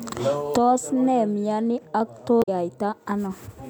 Tos ne mnyeni ak tos kinyaita ano?